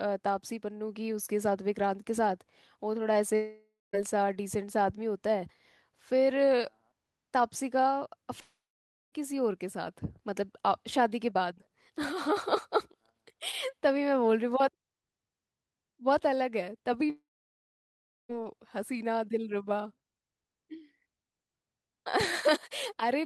अ, तापसी पन्नू की उसके साथ विक्रांत के साथ वो थोड़ा ऐसे सा डिसेंट सा आदमी होता है फिर अ, तापसी का अफेयर किसी और के साथ मतलब आ, शादी के बाद तभी मैं बोल रही हूँ बहुत बहुत अलग है तभी हसीना दिलरुबा अरे